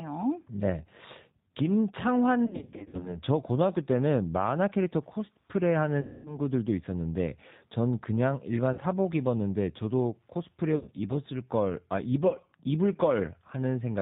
네. 김창환님께서는 저 고등학교 때는 만화 캐릭터 코스프레 하는 친구들도 있었는데 전 그냥 일반 사복 입었는데 저도 코스프레 옷 입었을 걸, 아, 입어, 입을 걸 하는 생각이